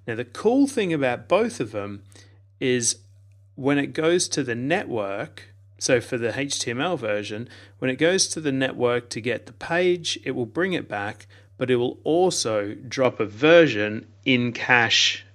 Now, the cool thing about both of them is when it goes to the network, so for the HTML version, when it goes to the network to get the page, it will bring it back, but it will also drop a version in cache